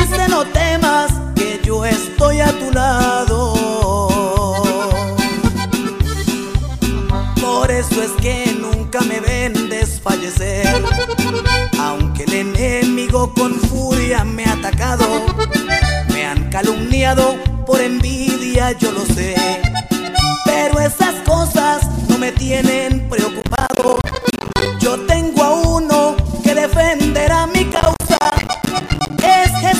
Por eso es que nunca me ven desfallecer. Aunque el enemigo con furia me ha atacado, me han calumniado por envidia, yo lo sé. Pero esas cosas no me tienen preocupado. Yo tengo a uno que defenderá mi causa. Es